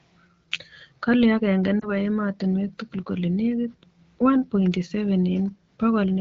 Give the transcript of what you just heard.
Kale egenge enebo ematinuek tugul kole negit 1.7 eng bokolnebo